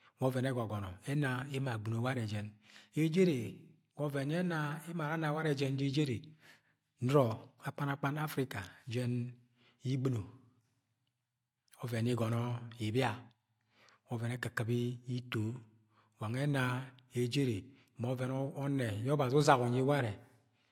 ọvẹn ẹgọgọnọ ẹna emo agb̵i warẹ jẹn Ejere, ọvẹn yẹ ẹna emo ana warẹ jẹng jẹ ejere, nọrọ, akpnakpan Africa jẹn igb̵ino. Ọvẹn igọnọ ibia. Ọvẹn ẹk̵ik̵ip ito. Wa nwẹ ena ejere ma ọvẹn ọnnẹ yẹ Ọbazi uzaga unyi warẹ